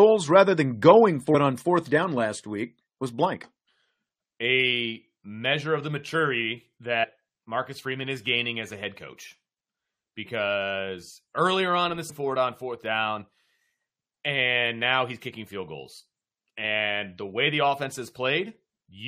goals rather than going for it on fourth down last week was blank. A measure of the maturity that Marcus Freeman is gaining as a head coach. Because earlier on in the for it on fourth down, and now he's kicking field goals. And the way the offense is played, you